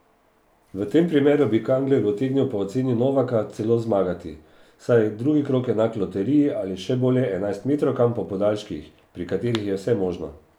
V tem primeru bi Kangler utegnil po oceni Novaka celo zmagati, saj je drugi krog enak loteriji ali še bolje enajstmetrovkam po podaljških, pri katerih je vse možno.